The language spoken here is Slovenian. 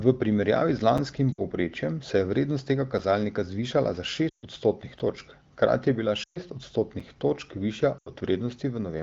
V primerjavi z lanskim povprečjem se je vrednost tega kazalnika zvišala za šest odstotnih točk, hkrati je bila šest odstotnih točk višja od vrednosti v